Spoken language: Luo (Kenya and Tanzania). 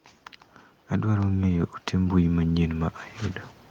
Adwaro ng'eyo ote mbui manyien ma ayudo.